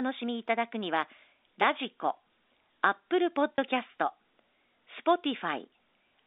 楽しみいただくには、ラジコ、アップルポッドキャスト、スポティファイ、